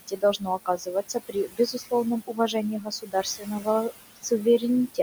должно оказываться при безусловном уважении государственного суверенитета.